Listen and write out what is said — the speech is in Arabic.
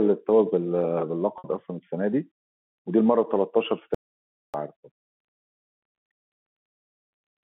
اللي اتوج بال... باللقب اصلا السنه دي ودي المره ال 13 في تبقى عارف